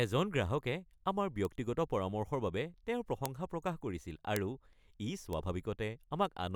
এজন গ্ৰাহকে আমাৰ ব্যক্তিগত পৰামৰ্শৰ বাবে তেওঁৰ প্ৰশংসা প্ৰকাশ কৰিছিল আৰু ই স্বাভাৱিকতে আমাক